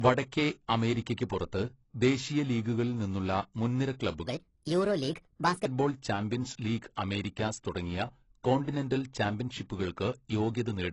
വടക്കേ അമേരിക്കയ്ക്ക് പുറത്ത്, ദേശീയ ലീഗുകളിൽ നിന്നുള്ള മുൻനിര ക്ലബ്ബുകൾ Euroleague, basketball champions league Americas തുടങ്ങിയ കോണ്ടിനെന്റൽ ചാമ്പ്യൻഷിപ്പുകൾക്ക് യോഗ്യത